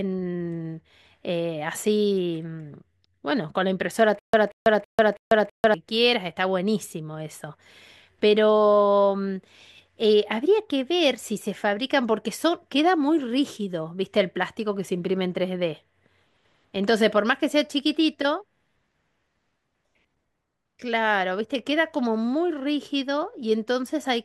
en eh, así, mm, bueno, con la impresora que quieras, está buenísimo eso. Pero mm, eh, habría que ver si se fabrican porque son, queda muy rígido, ¿viste? El plástico que se imprime en tres d Entonces, por más que sea chiquitito, Claro, viste, queda como muy rígido y entonces hay